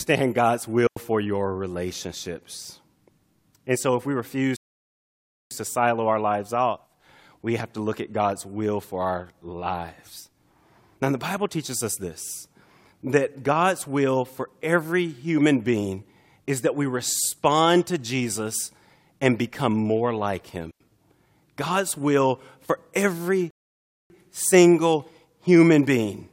understand God's will for your relationships. And so, if we refuse to silo our lives off, we have to look at God's will for our lives. Now, the Bible teaches us this that God's will for every human being is that we respond to Jesus and become more like him. God's will for every single human being